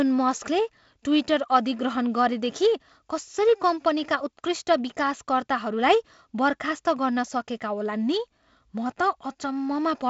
मस्कले Twitter अधिग्रहण गरेदखि कसरी कम्पनीका उत्कृष्ट विकासकर्ताहरूलाई बर्खास्त गर्न सकेका होलान् नि? म त अचम्ममा परेँ।